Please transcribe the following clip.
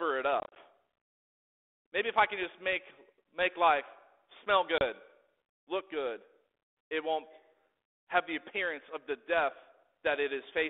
it up. Maybe if I can just make, make life smell good, look good, it won't have the appearance of the death that it is